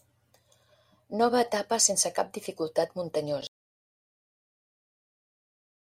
Nova etapa sense cap dificultat muntanyosa,